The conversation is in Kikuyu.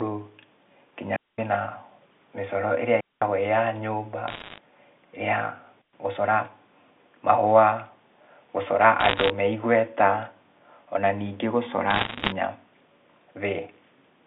kinya kwĩna mĩcoro ĩrĩa ĩkoragwo ĩ ya nyũmba, ya gũcora mahũa, gũcora andũ me igweta, ona ningĩ gũcora kinya thĩ.